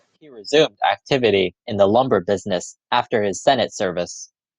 He resumed activity in the lumber business after his senate service.